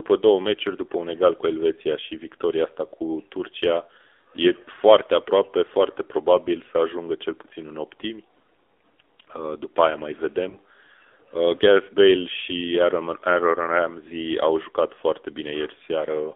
după două meciuri, după un egal cu Elveția și victoria asta cu Turcia, e foarte aproape, foarte probabil să ajungă cel puțin în optimi. Uh, după aia mai vedem. Uh, Gareth Bale și Aaron, Aaron Ramsey au jucat foarte bine ieri seară.